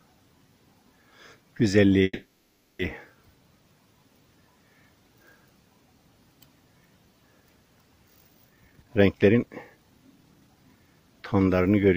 güzelliği. Renklerin tonlarını